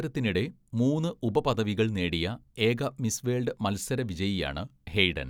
മത്സരത്തിനിടെ മൂന്ന് ഉപപദവികള്‍ നേടിയ ഏക മിസ് വേൾഡ് മത്സരവിജയിയാണ് ഹെയ്ഡൻ.